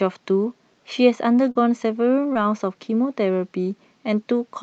of two she has undergone several rounds of chemotherapy and two